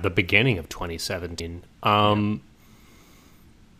the beginning of 2017. Um,